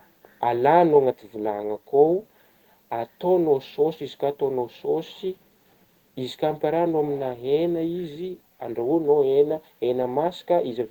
alagnao anaty vilany akao atagnao saosy ,izy ka ataognao saosy izy ka ampiarahagnao aminah hena izy ,andrahoagnao hena hena masaka izy